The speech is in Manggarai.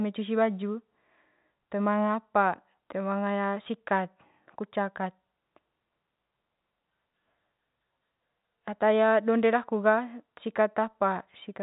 eme cuci baju toe manga apa toe manga ya sikat kucak kat ata donde daku ga sikat apa